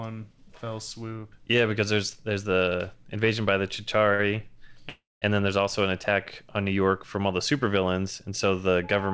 one fell swoop. Yeah, because there's there's the invasion by the Chitauri, and then there's also an attack on New York from all the supervillains, and so the government, the United